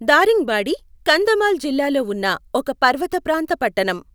దారింగ్బాడి కంధమాల్ జిల్లాలో ఉన్న ఒక పర్వతప్రాంత పట్టణం.